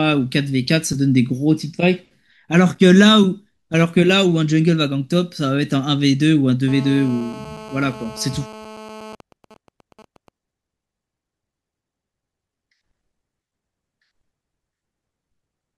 ou 4v4, ça donne des gros tick fights. Alors que là où, alors que là où un jungle va gank top, ça va être un 1v2 ou un 2v2 ou, voilà, quoi, c'est tout.